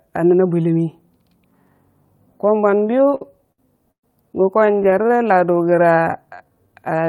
nən na bwiləmmii ko bwanbii yu gən ko jare laadʊ gəra a